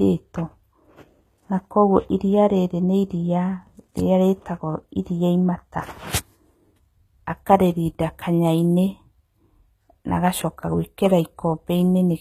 Na koguo iriya rĩrĩ nĩrĩrĩa rĩtagwo iriya imata. Akarĩrinda kanyainĩ na agacoka gwĩkĩra ikombeinĩ